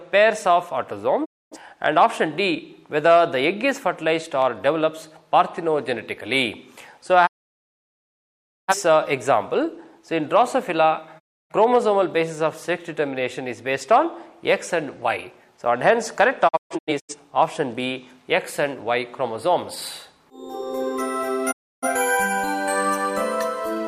pairs of autosomes and option D, whether the egg is fertilized or develops parthenogenetically. So, as this uh, example, so in Drosophila, chromosomal basis of sex determination is based on X and Y. So, and hence correct option is option B, X and Y chromosomes.